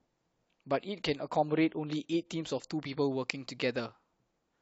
but it can accommodate only eight teams of two people working together